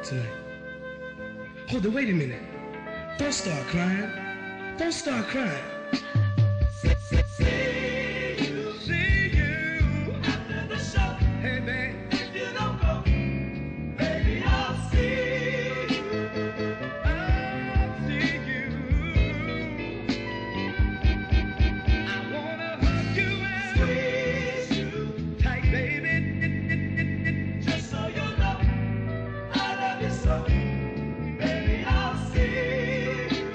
uh, um, tonight. Hold on, wait a minute. Don't start crying. Don't start crying.